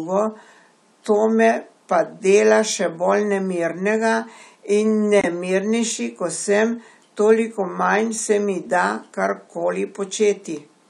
to me pa dela še bolj nemirnega, in nemirnejši ko sem, toliko manj se mi da karkoli početi.